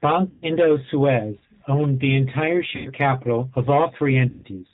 Banque Indosuez owned the entire share capital of all three entities.